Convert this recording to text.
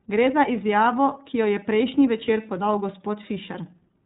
Gre za izjavo, ki jo je prejšnji večer podal gospod Fišer.